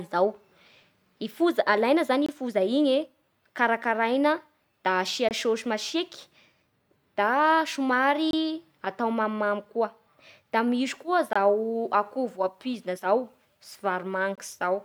izao. I foza- alaina zany i foza igny e karakaraina da asia saosy masiaky da somary atao mamimamy koa. Da misy koa izao akoho voapizna zao sy vary mangitsy zao.